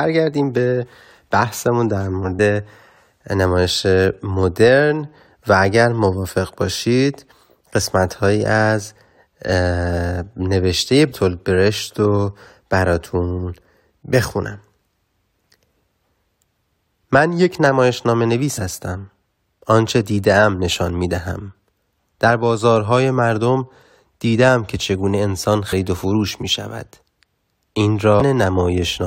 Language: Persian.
برگردیم به بحثمون در مورد نمایش مدرن و اگر موافق باشید قسمت هایی از نوشته برتول برشت و براتون بخونم من یک نام نویس هستم آنچه دیدم نشان می دهم. در بازارهای مردم دیدم که چگونه انسان خرید و فروش می شود این را نام